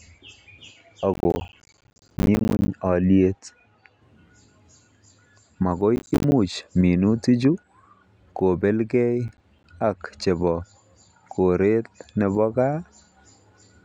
ago mi ng'weny olyet magoi imuch minutik chu kobelge ak chebo koret nebo gaa